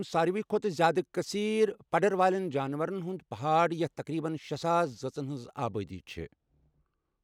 ساروٕے کھۄتہٕ زیادٕ کثیٖر پڈڑ والین جانورن ہُنٛد پہاڑ یتھ تقریباً شے ساسَ ذٲژن ہِنٛز آبٲدی چھےٚ۔